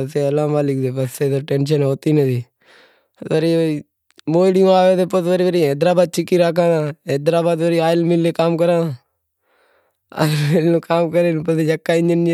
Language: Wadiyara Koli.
ٹینشن نتھی ہوتی پسے موڑیوں آویں تو حیدرآباد چھکی راکھاں حیدرآباد ری آئل مل تی کام کراں کام کرے پسے یکا ایئم ای